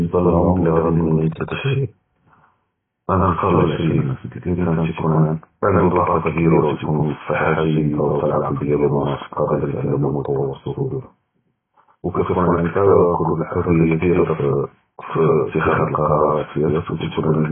באלניסבה ללער’מר לי ראדי נבגי נצבת פיהא ענכ’תאר אלעשרינאת חית לאנסאן תיקון ענדו טאקה כבירה ו תיקון פצהה ג’ידה ו חתה אלעקל דיאלו נאשיט יבקא ע’יר יתעלם ו יתטוור בסהולה، ו כתכון ענדכ חתה חריה כבירه פתח’אד אלקראראת פחיאתכ ו תיקון